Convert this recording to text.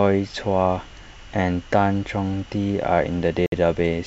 Chua and Tan Choh Tee are in the database